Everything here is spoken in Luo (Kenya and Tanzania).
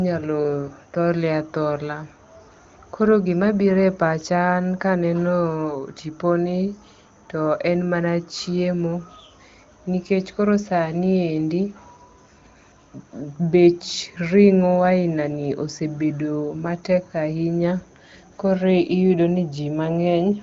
inyalo thole athola. Koro gima biro e pacha an kaneno tiponi to en mana chiemo nikech koro sani endi bech ring'o aina ni osebedo matek ahinya. Koro iyudo ni ji mang'eny